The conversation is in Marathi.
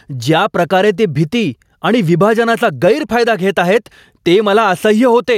ज्या प्रकारे ते भीती आणि विभाजनाचा गैरफायदा घेत आहेत ते मला असह्य होते.